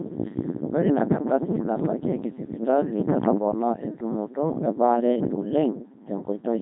ore ina kardasi nalakieki sipitali netopona entumoto ebaare oleng tenkoitoi